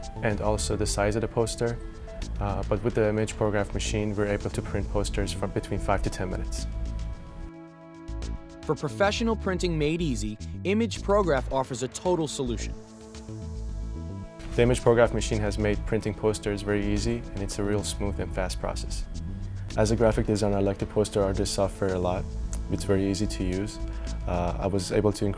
and also the size of the poster. Uh, but with the ImagePROGRAF machine, we're able to print posters from between 5 to 10 minutes. For professional printing made easy, ImagePROGRAF offers a total solution. The ImagePROGRAF machine has made printing posters very easy, and it's a real smooth and fast process. As a graphic designer, I like to PosterArtist software a lot. It's very easy to use. Uh, I was able to